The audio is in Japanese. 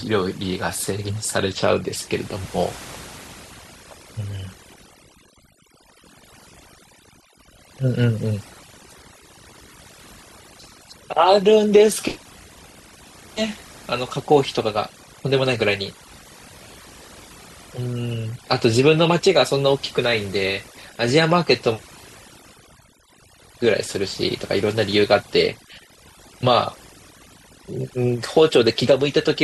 料理が制限されちゃうんですけれども。うんうんうんうん。あるんですけどね。あの、加工費とかがとんでもないくらいに。うん。あと自分の街がそんな大きくないんで、アジアマーケットぐらいするし、とかいろんな理由があって、まあ、うん包丁で気が向いたとき